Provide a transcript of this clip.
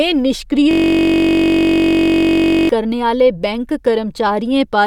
निश्क्रिय करने आह्‌ले बैंक कर्मचारियें पर